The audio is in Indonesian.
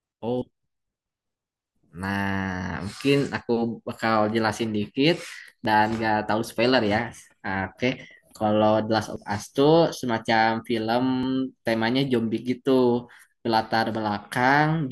Nah, mungkin aku bakal jelasin dikit dan gak tahu spoiler ya. Ah, Oke, Kalau The Last of Us tuh semacam film temanya zombie gitu. Berlatar belakang